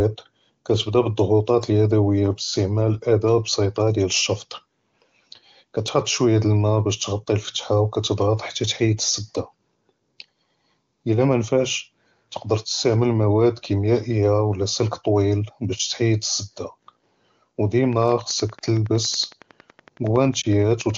כתבּדא בּאלדּעְטוּאת אלידוִיה באסתעמאל אִדא בּסיטה דיאל אלשַׁפט, כתח'ט שויה דיאל אלמא באש תעְטִי אלפתחה וכתדּעְט חתא תחיד אלסדּה, ולא מאנפעש, תקדר תסתעמל מוואד כִּימיאִיה ולא סלכּ טוִיל באש תחיד אלסדּה, ודִימָה חצכ תלבס, גוואנתיַאת